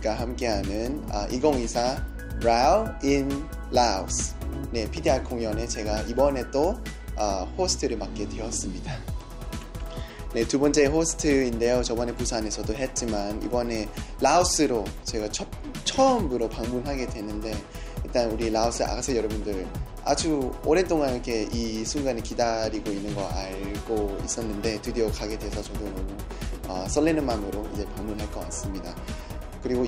함께하는 아, 2024 RAL in Laos 네 PDR 공연에 제가 이번에 또 아, 호스트를 맡게 되었습니다 네, 두 번째 호스트인데요. 저번에 부산에서도 했지만 이번에 라오스로 제가 첫, 처음으로 방문하게 되는데 일단 우리 라오스 아가씨 여러분들 아주 오랫동안 이렇게 이 순간을 기다리고 있는 거 알고 있었는데 드디어 가게 돼서 저도 너무 어, 설레는 마음으로 이제 방문할 것 같습니다. 그리고